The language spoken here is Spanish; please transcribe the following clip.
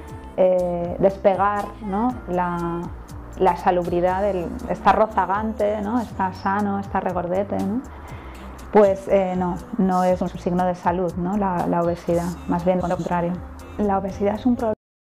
eh, despegar la, salubridad, del, está rozagante, ¿no? está sano, está regordete. Pues eh, no, no es un signo de salud la obesidad, más bien lo contrario. La obesidad es un problema